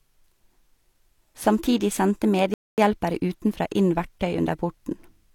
Samtidig sendte medhjelpere utenfra inn verktøy under porten.